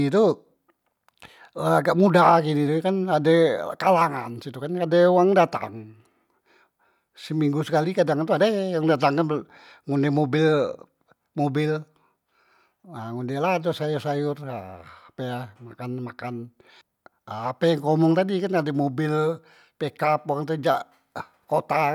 tu la agak muda kini tu kan, la ade kalangan situ kan, ade wang datang, seminggu sekali kadang tu ade yang datang kan ngunde mobel, mobel nah ngunde la tu sayur- sayur nah ape a makan makan, nah ape yang ku omong tadi ade mobel pekap wang tu jak kota